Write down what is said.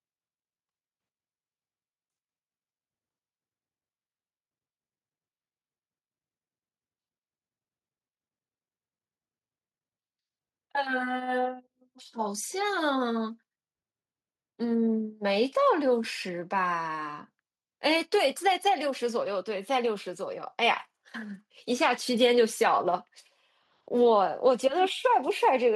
呃，好像，嗯，没到六十吧？哎，对，在在六十左右，对，在六十左右。哎呀，一下区间就小了。我我觉得帅不帅这个